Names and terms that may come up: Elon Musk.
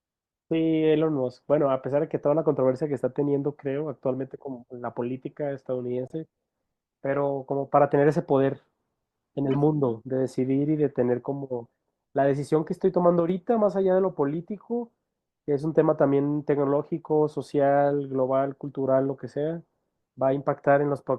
sí, Elon Musk. Bueno, a pesar de que toda la controversia que está teniendo, creo, actualmente como en la política estadounidense, pero como para tener ese poder. en el mundo, de decidir y de tener como la decisión que estoy tomando ahorita, más allá de lo político, que es un tema también tecnológico, social, global, cultural, lo que sea, va a impactar en los